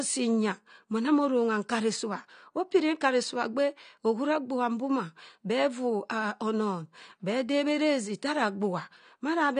mossi nya, monamo vongha nkarisua. opiri nkarisua gbe, ohura agbuha mboma, beh ffu anong beh debherezi tara agbuha. mada